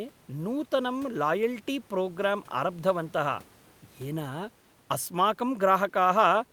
नूतनं लायल्टीप्रोग्राम् आरब्धवन्तः येन अस्माकं ग्राहकाः